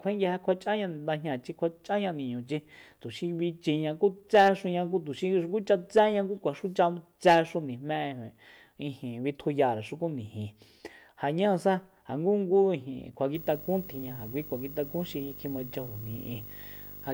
kjuae nguije kjuae ch'aña nadajñachi kjuae ch'aña niñuchi tuxi bichiña ku tsexuña tuxi xukucha tséña ku kuaxucha tse xu nijmé ijin bitjuyare xuku niji ja ñáasa ja ngungu ijin kjuakitakun tjinña kui kjuakitakun xi kjimachajóñijin ja